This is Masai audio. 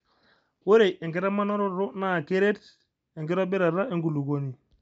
oe enkitamanaroto naa keret enkitobirata enkulukuoni